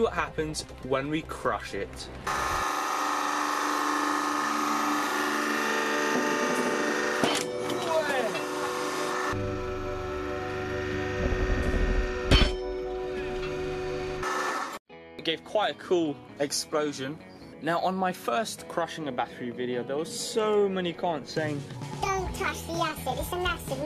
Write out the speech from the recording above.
what happens when we crush it. It gave quite a cool explosion. Now on my first crushing a battery video there were so many comments saying the acid. It's an acid.